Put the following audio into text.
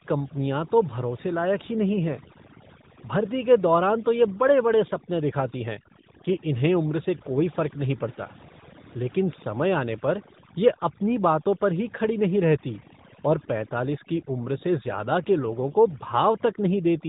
कंपनियां तो भरोसे लायक ही नहीं हैं, भर्ती के दौरान तो ये बड़े बड़े सपने दिखाती हैं कि इन्हें उम्र से कोई फर्क नहीं पड़ता, लेकिन समय आने पर, ये अपनी बातों पर ही खड़ी नहीं रहती और पैंतालीस की उम्र से ज़्यादा के लोगों को भाव तक नहीं देती